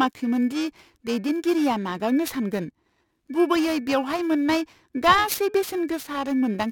खालामाखैमोनदि दैदेनगिरिया नागारनो सानगोन, गुबैयै बेवहाय मोन्नाय गासै बेसेनगोसा रोंमोनदांथिनि